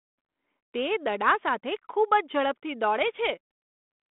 તે દડા સાથે ખૂબ જ ઝડપથી દોડે છે!